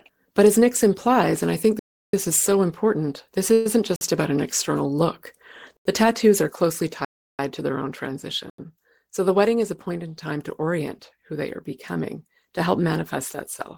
But as Nix implies, and I think this is so important, this isn't just about an external look. The tattoos are closely tied to their own transition. So the wedding is a point in time to orient who they are becoming to help manifest that self.